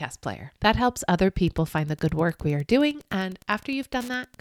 player. That helps other people find the good work we are doing. And after you've done that,